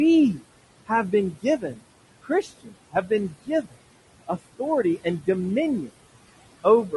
We have been given, Christians have been given authority and dominion over